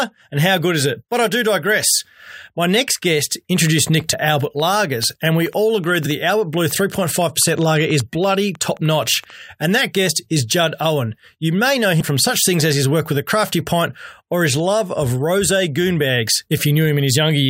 and how good is it? But I do digress. My next guest introduced Nick to Albert Lagers, and we all agreed the Albert Blue 3.5% lager is bloody top notch. And that guest is Judd Owen. You may know him from such things as his work with a crafty pint or his love of rose goon bags, if you knew him in his younger